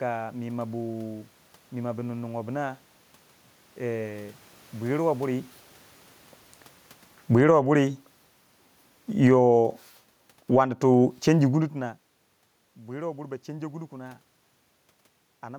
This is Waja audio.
mima bu mima bu nim nim bina bwiruwei buri. bwiruwei buri yoh wandi tu chanji gundu kina buruwe buri ba chanji gundu kuna anda